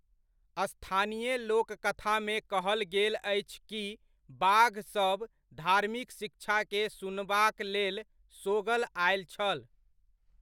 स्थानीय लोककथामे कहल गेल अछि कि बाघ सब धार्मिक शिक्षाकेँ सुनबाक लेल सोगल आयल छल।